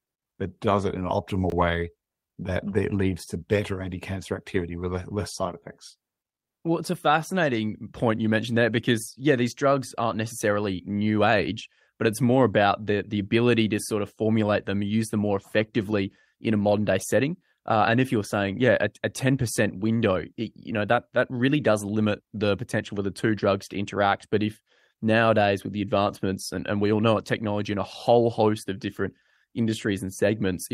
that does it in an optimal way that, mm. that leads to better anti-cancer activity with less side effects. Well, it's a fascinating point you mentioned there because yeah, these drugs aren't necessarily new age, but it's more about the the ability to sort of formulate them, use them more effectively in a modern day setting. Uh, and if you're saying, yeah, a ten percent window, it, you know that that really does limit the potential for the two drugs to interact. But if nowadays with the advancements, and, and we all know it, technology in a whole host of different industries and segments,